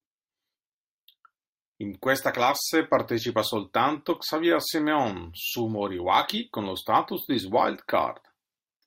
In questo classe partecipa soltanto Xavier Siméon su Moriwaki con lo status di wildcard.